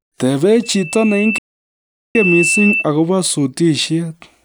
Tebe chito neingen missing akobo sutishet